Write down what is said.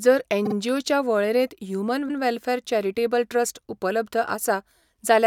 जर एनजीओच्या वळेरेंत ह्यूमन वॅलफॅर चॅरिटेबल ट्रस्ट उपलब्ध आसा जाल्यार